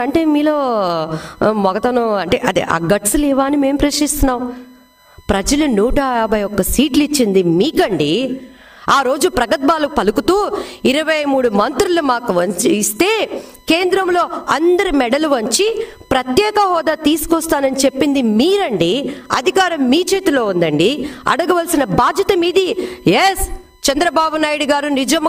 మీలో మొగతను అంటే అదే ఆ గట్స్ లేవా అని మేము ప్రశ్నిస్తున్నాం ప్రజలు నూట యాభై ఒక్క సీట్లు ఇచ్చింది మీకండి ఆ రోజు ప్రగద్భాలు పలుకుతూ ఇరవై మూడు మంత్రులు మాకు వంచి ఇస్తే కేంద్రంలో అందరి మెడలు వంచి ప్రత్యేక హోదా తీసుకొస్తానని చెప్పింది మీరండి అధికారం మీ చేతిలో ఉందండి అడగవలసిన బాధ్యత మీది ఎస్ చంద్రబాబు నాయుడు గారు నిజముగా